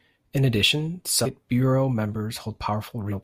In addition, some Politburo members hold powerful regional